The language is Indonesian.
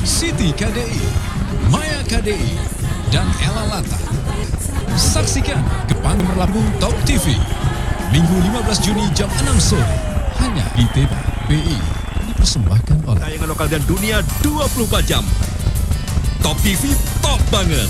Siti KDI, Maya KDI, dan Ella Lata. Saksikan gemerlap panggung Top TV Minggu 15 Juni jam 6 sore hanya di TPI dipersembahkan oleh tayangan lokal dan dunia 24 jam. Top TV top banget.